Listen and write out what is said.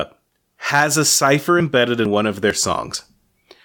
has a cipher embedded in one of their songs.